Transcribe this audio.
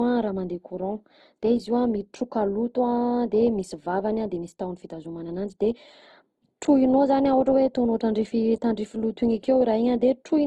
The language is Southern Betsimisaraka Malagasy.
a raha mandeha courant, de izy io a mitroka loto a, de misy vavany a de misy tahony fitazomana ananjy de trohinao zany a ohatra hoe ataonao trandrify tandrify loto igny akeo raha igny a de trohin'ny